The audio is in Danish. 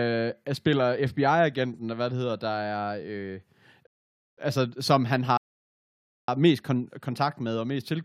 uh, spiller FBI-agenten, og hvad det hedder, der er... Uh, altså, som han har mest kon- kontakt med og mest